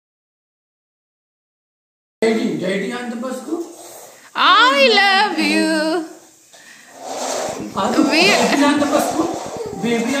Guiding, guiding on the bus go? I love you. Are you baby on the bus go? Baby